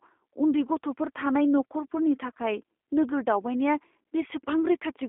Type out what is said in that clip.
उन्दै गथ'फोर थानाय नखरफोरनि थाखाय नोगोर दावबायनाया बेसेबां रैखाथि